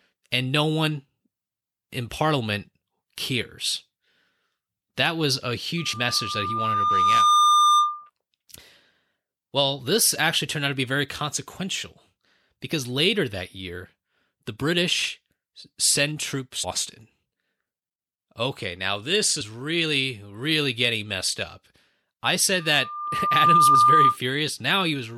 and no one in Parliament cares. That was a huge, message that he wanted to bring out. Well, this actually turned out to be very consequential because later that year, the British send troops Boston okay, now this is really, really getting messed up. I said that Adams was very furious. Now he was